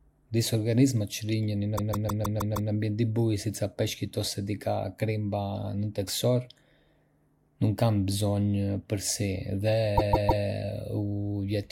Disa organizma ch rrinjen in ambienti bui, si za peshqit ose disa krimba nëntokësorë, nuk kanë bësonj për sy dhe u lletin